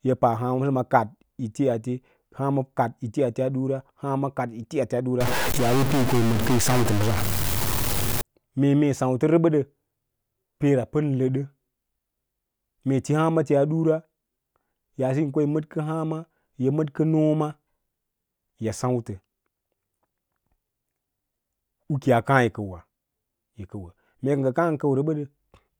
yí pa hǎǎsəma kafyi tī ate, hǎǎma kat yi ti ate dorra, hǎǎma kat yi yi ate dʌra yaase pə yi ko yi mədkə yi sǎutə ɓəsa mee mee yi səntə rəɓədə peera pən lədə mee ti hǎǎma ti a dara yaasan ko yi mədke hǎǎma yi maɗkə nooma yi sāutə u kiyaa kaã yi kəuwa yi kəuwə, mee kə ŋə kaã ngə kəu rəbədə,